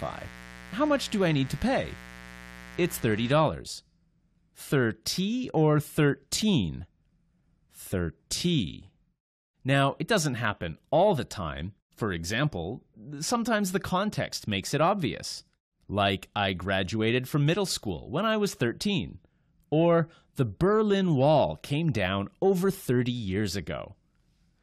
how much do I need to pay? It's $30. 30 or 13? 30. Now, it doesn't happen all the time. For example, sometimes the context makes it obvious. Like, I graduated from middle school when I was 13. Or, the Berlin Wall came down over 30 years ago.